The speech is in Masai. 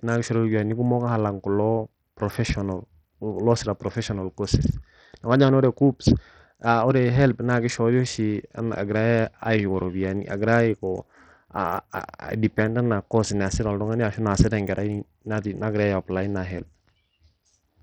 naa kishori ropiyiani kumok alang kulo professional, loosita professional courses . Niaku kajo nanu ore KUCCPS , naa ore helb naa kishori oshi anaa egirae aiko iropiyiani, egirae aiko kidepend anaacourse naasita oltungani ashu naasita enkerai nagira aaply inahelb.